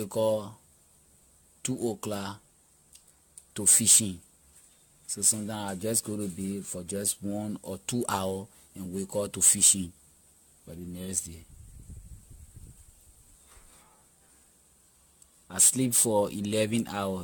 up two o’clock to fishing so sometime I just bay for just one or two hour and wake up to fishing for ley next day. I sleep for eleven hours.